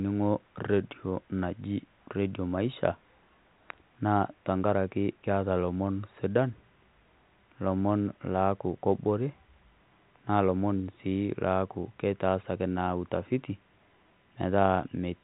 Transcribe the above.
ainining'o redio naji Redio Maisha, naa tenkaraki eata lomon sidan, lomon loaku kobore, na lomon sii laaku keitaasaki naa utafiti, metaa metii